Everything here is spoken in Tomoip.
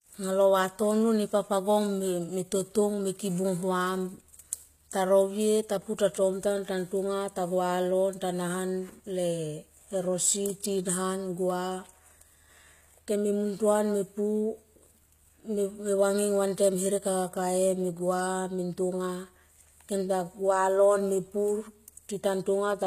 Anga lo vatono nepap agong me totong kibung huamita rovie ta pu ta tom tan ta gua lon ta na han le e rosi tin han gua kem me muntuan me pu me vanging vantem herek anga kaka e me gua me ntonga kem ta gua lon me pur tita ntonga ta